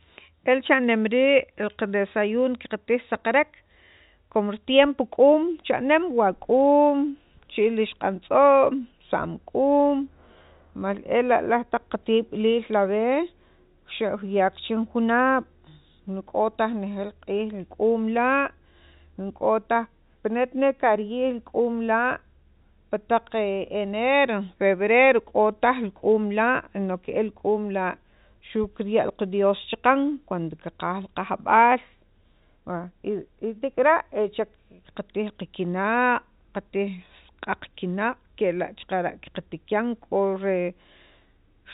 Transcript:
el cha'nem rii' li qadesayuno katij saqarek com tritiempo k'uum cha'neem wa k'uum richi'iil isq'antz'on tza'm k'uum mal ela' qatib'iliil la' ve xa' juyak che jun junaab' ni k'o taj nejeel q'iij li k'uum la' pini't nera' kariyij li k'uum la' pi taq enero, febrero, k'o taj li k'uum la' no que el k'uum la xu' kirya' lo qa Dios chaqan cuando kiqaj li jab'aal y tek'ara' kartij qakinaq' qatij q'aq kinaq' kela' xaqara' qatikan k'o re